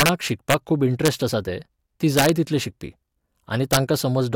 कोणाक शिकपाक खूब इंट्रेस्ट आसा ते, ती जाय तितले शिकपी. आनी तांकां समज